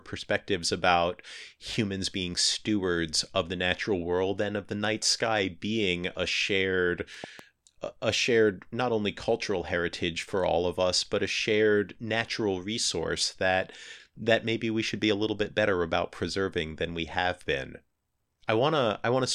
perspectives about humans being stewards of the natural world and of the night sky being a shared a shared not only cultural heritage for all of us, but a shared natural resource that that maybe we should be a little bit better about preserving than we have been. I wanna I wanna